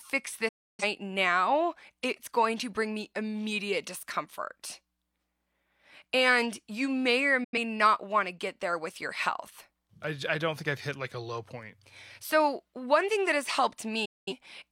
fix this right now, it's going to bring me immediate discomfort. And you may or may not want to get there with your health. I, I don't think I've hit like a low point. So, one thing that has helped me